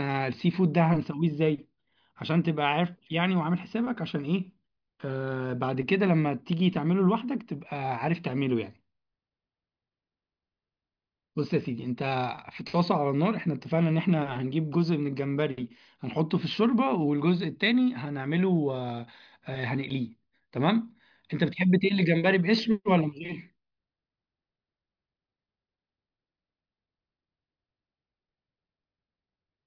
احنا السي فود ده هنسويه ازاي عشان تبقى عارف يعني وعامل حسابك عشان ايه أه بعد كده لما تيجي تعمله لوحدك تبقى عارف تعمله يعني بص يا سيدي انت في طاسة على النار احنا اتفقنا ان احنا هنجيب جزء من الجمبري هنحطه في الشوربة والجزء التاني هنعمله آه، آه، هنقليه تمام انت بتحب تقلي جمبري بقشر ولا من غير